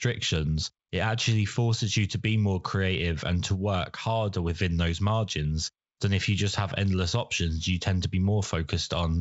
restrictions. It actually forces you to be more creative and to work harder within those margins than if you just have endless options. You tend to be more focused on